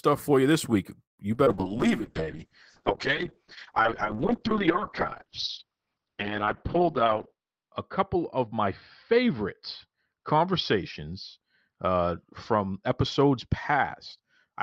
stuff for you this week. You better believe it, baby. Okay? I, I went through the archives and I pulled out a couple of my favorites conversations uh, from episodes past.